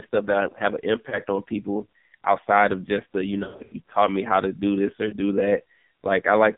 stuff that have an impact on people outside of just the, you know, like you taught me how to do this or do that. Like I like